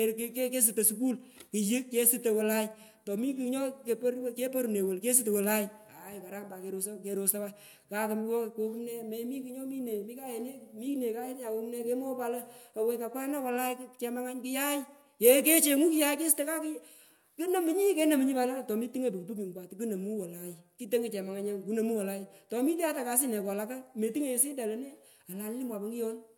ke kasutoi sukul ikuyu kesutoi wolai tomikugh nyo kepoi koporune wolu kesutu wolai any karam pat kerostoi aai kerosto pat kam kokumne ooi mikugh nyomine mine kayete nya kokumne kemwowunyi pat to owoi kapkana wolai ko chemangan kuyai kechengu kugh kesutoi hihh konomunyi pat lenyoni tometungo nyi puki pukingu pat kenomu wolai itungonyi chemanganyengu kunomu wolai tmitenyi ata kasineku walaka metungonyinye shida lone alolo alanyi mwaipo nguyon